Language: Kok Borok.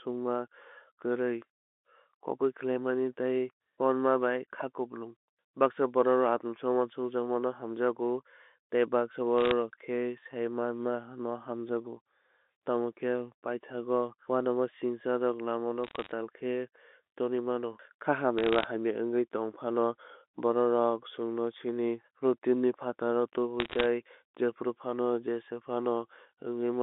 uansukma kwrwi kokoi khlaimani tei konma bai kupulung. Baksa borok atumsa wanajakma no hamjago tei baksa borok khe sai manma no hamjago. Tamokhe paithago uanamasingcharok langmano kwtal khe tongwi mano. Kha hamya ba hamya wngwui tongphano bohrok chwngno chini routine ni phataro tubuo tei jephuru phano jesa phano wngwi